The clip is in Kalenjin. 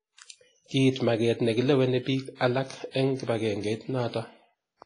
Kiit maket nekileweni bik alak eng kibagengeit noto.